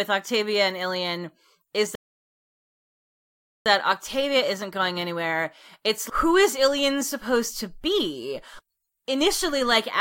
with Octavia and Ilian is that Octavia isn't going anywhere. It's who is Ilian supposed to be? Initially, like